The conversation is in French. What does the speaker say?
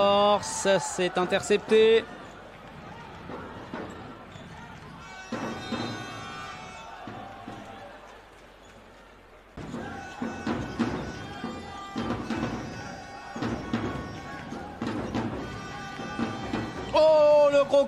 force, c'est intercepté. Oh, le gros